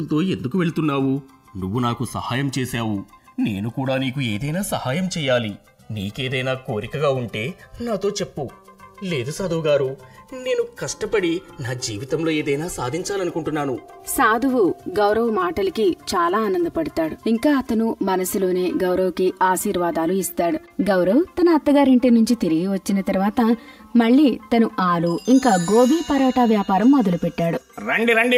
చేతులతో ఎందుకు వెళ్తున్నావు నువ్వు నాకు సహాయం చేశావు నేను కూడా నీకు ఏదైనా సహాయం చేయాలి నీకేదైనా కోరికగా ఉంటే నాతో చెప్పు లేదు సాధువు గారు నేను కష్టపడి నా జీవితంలో ఏదైనా సాధించాలనుకుంటున్నాను సాధువు గౌరవ్ మాటలకి చాలా ఆనందపడతాడు ఇంకా అతను మనసులోనే గౌరవ్కి ఆశీర్వాదాలు ఇస్తాడు గౌరవ్ తన అత్తగారింటి నుంచి తిరిగి వచ్చిన తర్వాత మళ్ళీ తను ఆలు ఇంకా గోబీ పరాటా వ్యాపారం మొదలుపెట్టాడు రండి రండి